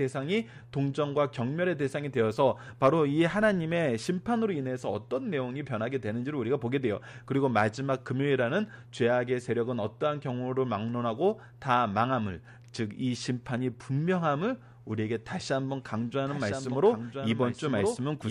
대상이 동정과 경멸의 대상이 되어서 바로 이 하나님의 심판으로 인해서 어떤 내용이 변하게 되는지를 우리가 보게 돼요. 하며 그리고 마지막 금요일에는 죄악의 세력은 어떠한 경우를 막론하고 다 망함을 즉 이 심판이 분명함을 우리에게 다시 한번 강조하는 말씀으로 이번 주 말씀은